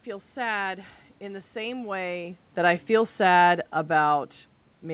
feel sad in the same way that I feel sad about maybe